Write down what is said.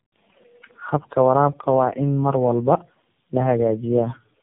Habka waraabka waa in mar walba la hagaajiyaa.